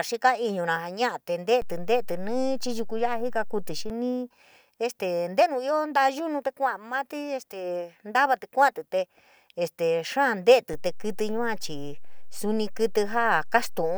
xi ka iñu jaa ña'a, tee nte'etí, nte'etí níí chii yuku ya'a, jikakutí nii este ntenu ioo taka nta'a yunu tee kua'amatí este ntavatí kua'atí tee este xaa nte'etí tee kítí yuua chii suni kítí jaa kastu'un